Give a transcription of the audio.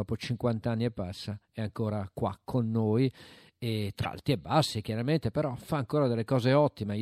dopo 50 anni e passa è ancora qua con noi e tra alti e bassi chiaramente, però fa ancora delle cose ottime.